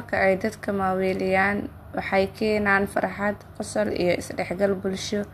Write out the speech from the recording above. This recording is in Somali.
Marka ay dadka maaweeliyaan, waxay keenaan farxad, qosol, iyo isdhexgal bulsho.